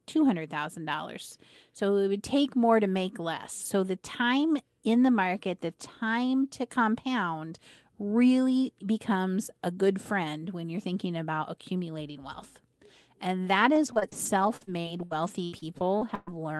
$200,000. So it would take more to make less. So the time in the market, the time to compound really becomes a good friend when you're thinking about accumulating wealth. And that is what self-made wealthy people have